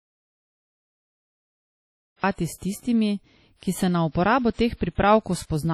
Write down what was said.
posvetovati s tistimi, ki se na uporabo teh pripravkov spoznajo